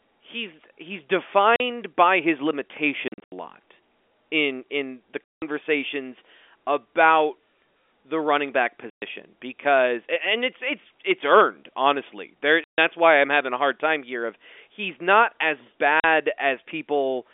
he's he's defined by his limitations a lot in in the conversations about the running back position because and it's it's it's earned honestly there and that's why I'm having a hard time here of he's not as bad as people